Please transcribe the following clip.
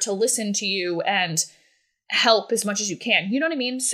to listen to you and help as much as you can. You know what I mean? So